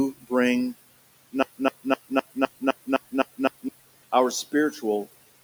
bring nothing. our spiritual